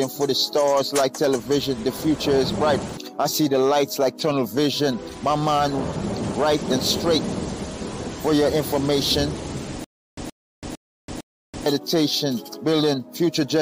for the stars like television. The future is bright. I see the lights like tunnel vision. My mind right and straight. For your information, meditation, building future